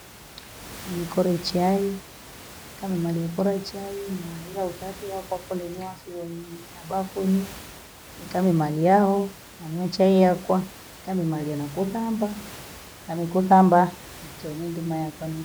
nikole chai, kanima Nikole chai, na ilwa usafi wako tu ndo ashiwe na bafuni, nikale malyahu, nanywa chai yakwa, kanimalia nakusambwa, anikusamba ncheniendema kwanika